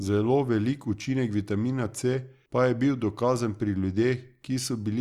Zelo velik učinek vitamina C pa je bil dokazan pri ljudeh, ki so bili